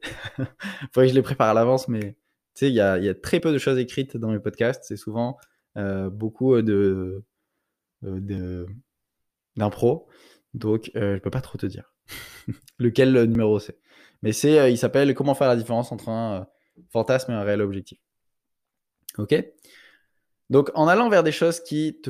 Faudrait que je les prépare à l'avance, mais tu sais, il y, a, très peu de choses écrites dans mes podcasts. C'est souvent euh, beaucoup euh, de, de d'impro. Donc, je je peux pas trop te dire. Lequel euh, numéro c'est Mais c'est, euh, il s'appelle Comment faire la différence entre un euh, fantasme et un réel objectif. Ok Donc en allant vers des choses qui te,